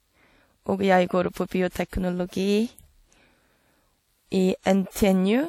Og jeg går på bioteknologi i NTNU.